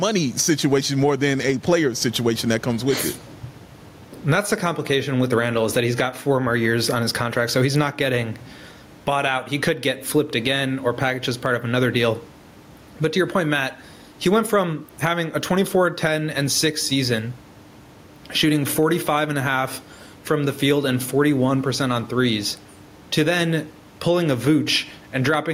money situation more than a player situation that comes with it. And that's the complication with Randle is that he's got four more years on his contract, so he's not getting bought out. He could get flipped again or packaged as part of another deal. But to your point, Matt, he went from having a 24, 10, and 6 season, shooting 45 and a half from the field and 41% on threes, to then pulling a vooch and dropping